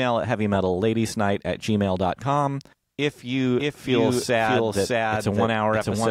email at night at gmail.com. If you feel sad that it's a one hour episode